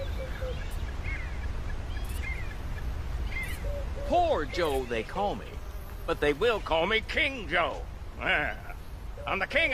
Joe they call me, but they will call me King Joe. Yeah. I'm the king,